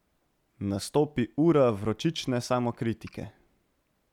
Nastopi ura vročične samokritike.